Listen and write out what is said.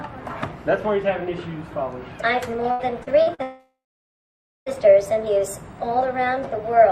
That's where he's having issues, Father. I have more than 3,000 sisters of use all around the world,